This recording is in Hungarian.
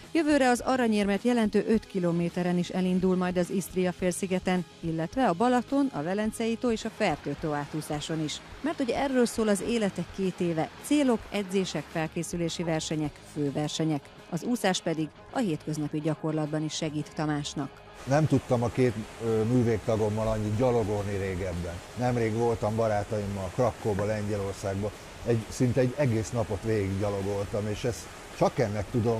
Jövőre az aranyérmet jelentő 5 kilométeren is elindul majd az Isztria félszigeten, illetve a Balaton, a Velencei tó és a Fertőtó átúszáson is. Mert hogy erről szól az életek két éve, célok, edzések, felkészülési versenyek, főversenyek. Az úszás pedig a hétköznapi gyakorlatban is segít Tamásnak. Nem tudtam a két művégtagommal annyit gyalogolni régebben. Nemrég voltam barátaimmal Krakkóba, Lengyelországba, egy, szinte egy egész napot végig gyalogoltam, és ezt csak ennek tudom